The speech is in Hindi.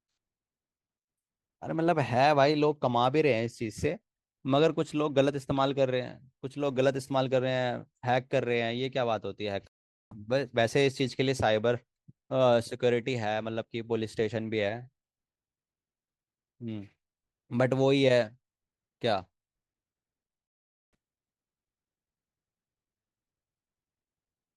अरे मतलब है भाई लोग कमा भी रहे हैं इस चीज से मगर कुछ लोग गलत इस्तेमाल कर रहे हैं कुछ लोग गलत इस्तेमाल कर रहे हैं हैक कर रहे हैं ये क्या बात होती है हैक वै- वैसे इस चीज के लिए साइबर सिक्योरिटी है मतलब कि पुलिस स्टेशन भी है हम्म बट वो ही है क्या